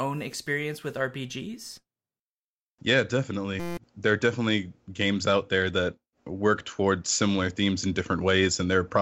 own experience with rpgs yeah definitely there are definitely games out there that work towards similar themes in different ways and there are